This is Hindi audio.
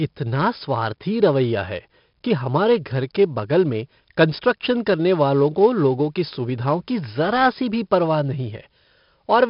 कितना स्वार्थी रवैया है कि हमारे घर के बगल में कंस्ट्रक्शन करने वालों को लोगों की सुविधाओं की जरा सी भी परवाह नहीं है और